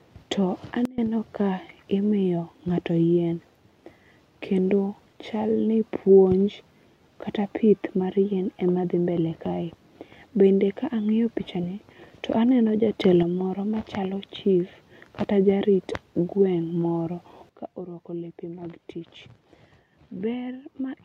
to aneno ka imiyo ng'ato yien. Kendo chal ni puonj kat pith mar yien ema dhimbele ka e. Bende ka ang'iyo pichani to aneno jatelo moro machalo chif kata jarit gweng' moro ka orwako lepe mag tich. Ber ma